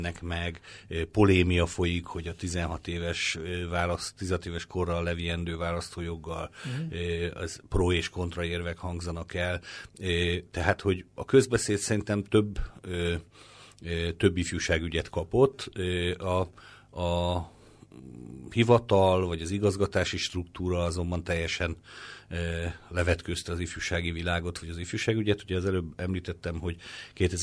meg, polémia folyik, hogy a 16 éves, választ, 16 éves korral leviendő választójoggal mhm. az pro és kontra érvek hangzanak el. Tehát, hogy a közbeszéd szerintem több, több ifjúságügyet kapott. A, a hivatal vagy az igazgatási struktúra azonban teljesen e, levetkőzte az ifjúsági világot, vagy az ifjúságügyet. Ugye az előbb említettem, hogy